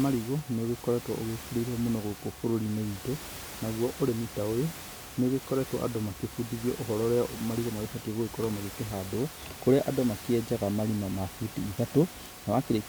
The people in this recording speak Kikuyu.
marigũ nĩ ũgĩkoretwo ũgĩkĩrĩimwo mũno gũkũ bũrũri-inĩ witũ, naguo ũrimi ta ũyũ nĩ ũgĩkoretwo andũ magĩbundithio ũhoro ũrĩa marigũ magĩbatiĩ gũkorwo magĩkĩhandwo kũrĩa andũ makĩenjaga marima ma buti ithatũ, na wakĩrĩkia